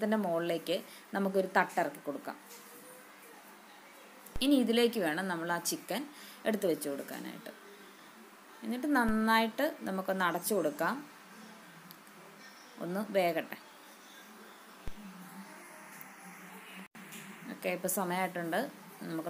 മുകളിലേക്ക് നമുക്കൊരു തട്ടിറക്കി കൊടുക്കാം ഇനി ഇതിലേക്ക് വേണം നമ്മൾ ആ ചിക്കൻ എടുത്ത് വെച്ച് കൊടുക്കാനായിട്ട് എന്നിട്ട് നന്നായിട്ട് നമുക്കൊന്ന് അടച്ചു കൊടുക്കാം ഒന്ന് വേഗട്ടെ ഓക്കെ ഇപ്പോൾ സമയമായിട്ടുണ്ട് നമുക്ക്